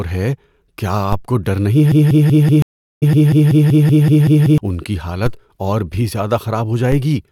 ہے، کیا آپ کو ڈر نہیں ان کی حالت اور بھی زیادہ خراب ہو جائے گی؟